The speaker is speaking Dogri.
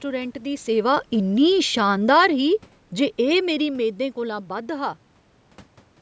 रैस्टोरैंट दी सेवा इन्नी शानदार ही जे एह् मेरी मेदें कोला बद्ध हा!